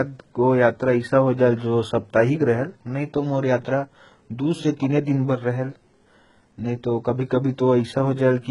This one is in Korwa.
दिन के रहेल, नहीं तो कभी-कभी साप्ताहिक होजायल।